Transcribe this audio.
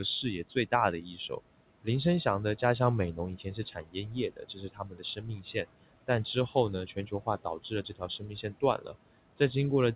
视野最大的一首。林生祥的家乡美浓以前是产烟叶的，这是他们的生命线。但之后呢，全球化导致了这条生命线断了。在经过了